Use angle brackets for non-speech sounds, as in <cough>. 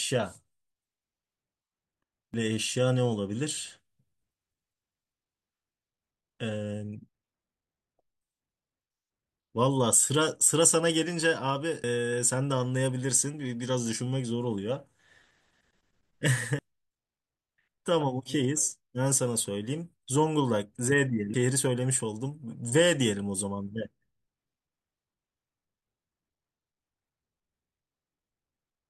eşya? ile eşya ne olabilir? Ee, valla sıra sıra sana gelince abi e, sen de anlayabilirsin. Bir- Biraz düşünmek zor oluyor. <laughs> Tamam okeyiz. Ben sana söyleyeyim. Zonguldak Z diyelim. Şehri söylemiş oldum. V diyelim o zaman. V.